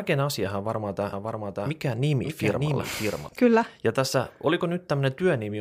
tärkein asiahan on varmaan tämä, mikä nimi firmalle? Kyllä. Ja tässä, oliko nyt tämmöinen työnimi